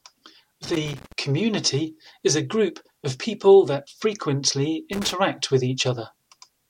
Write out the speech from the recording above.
The community is a group of people that frequently interact with each other.